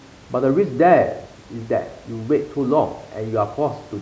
but the risk there is that you wait too long and you're forced to